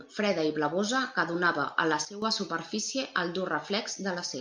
freda i blavosa, que donava a la seua superfície el dur reflex de l'acer.